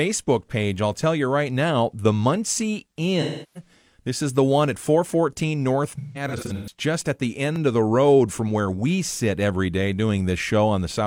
Facebook page. I'll tell you right now, the Muncie Inn. This is the one at 414 North Madison. It's just at the end of the road from where we sit every day doing this show on the south